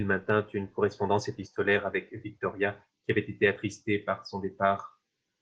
maintint une correspondance épistolaire avec Victoria qui avait été attristée par son départ.